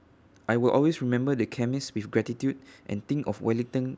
I will always remember the chemist with gratitude and think of Wellington